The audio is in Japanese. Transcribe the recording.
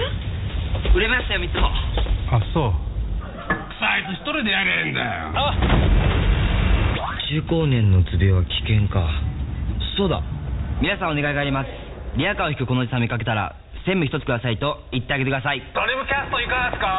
君売れましたよ三つもあそうさあいつ一人でやれんだよあ中高年のズベは危険かそうだ皆さんお願いがありますリアカーを引くこのおじさん見かけたら専務一つくださいと言ってあげてくださいドリブキャストいかがです